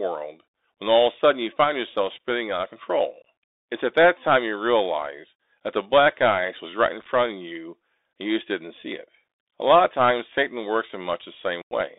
world, when all of a sudden you find yourself spinning out of control. It's at that time you realize that the black ice was right in front of you and you just didn't see it. A lot of times, Satan works in much the same way.